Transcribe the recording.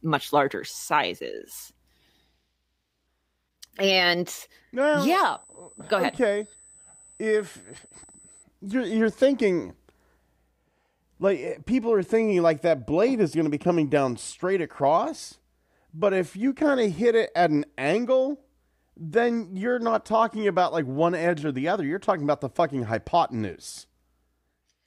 much larger sizes. And well, yeah, go ahead. Okay. If you're, you're thinking like eh, people are thinking like that blade is going to be coming down straight across but if you kind of hit it at an angle then you're not talking about like one edge or the other you're talking about the fucking hypotenuse